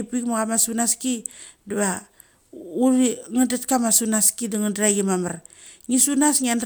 apaik ma kama sunaski deva outhi, nga dut kama sunaski da ngatha ki mamar. Ngi sunas ngia